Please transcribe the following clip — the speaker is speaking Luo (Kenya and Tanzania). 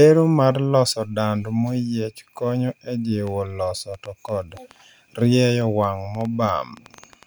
Bero mar loso dand maoyiech konyo ejiwo loso to kod rieyo wang` mobam.